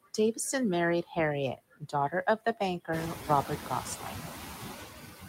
Davison married Harriett, daughter of the banker Robert Gosling.